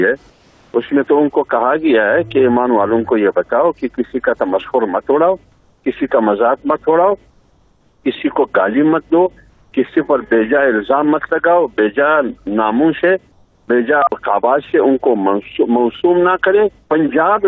ہے اس میں تو ان کو کہا گیا ہے کہ ایمان والوں کو یہ بتاؤ کہ کسی کا تمسخر مت اڑاؤ کسی کا مذاق مت اڑاؤ کسی کو گالی مت دو کسی پر بے جا الزام مت لگاؤ بیجا ناموں سے القابات سے ان کو موسوم نہ کرے پنجاب